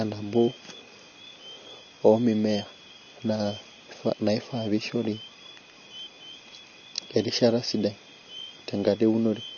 nabo oo mimea naishaa peshori erishata sidai tenkata eunoto.